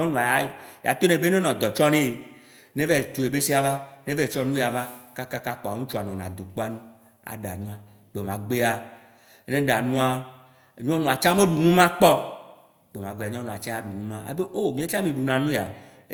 nyɔnua ya, ato nɛ be ne nɔ dɔ tsɔm ne yi. Ne va yi tu yebesea va, ne va yi tsɔ nu ya va, kakaka kpoa ŋtsua nɔna adokpoa nu aɖa nua. Gbemagbea ne ɖa nua, nyɔnua tsã me ɖu nua kpɔ, gbemagbe nyɔnua tse aɖu nua, abe oh, miawo tsã mi ɖu na nu ya